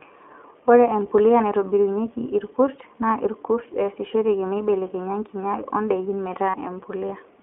Ore empuliya naitobirunyieki irkurt naa irkurt esishoreki meibelekenya nkinyat oondaikin metaa embuliya.